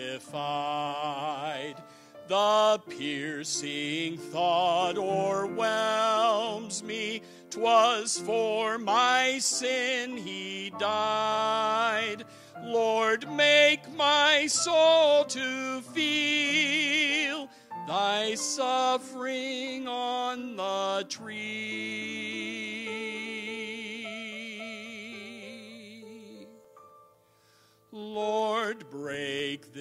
crucified, the piercing thought o'erwhelms me. Twas for my sin he died. Lord, make my soul to feel thy suffering on the tree. Lord, break